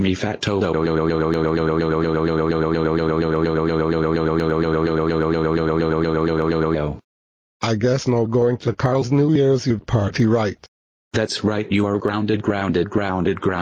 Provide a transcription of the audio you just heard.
me fat. I guess no going to Carl's New Year's Eve party right. That's right you are grounded grounded grounded